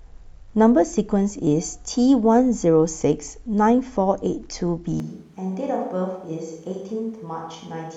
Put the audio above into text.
Number sequence IS T one Zero six nine four eight two B and Date of birth IS eighteenth March nineteen